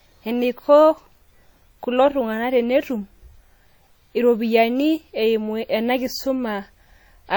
eniko kulo tunganak tenetum iropiyiani eimu ena kisuma